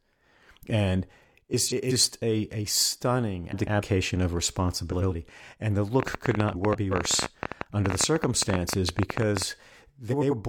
And it's just a, a stunning abdication of responsibility. And the look could not be worse under the circumstances because they were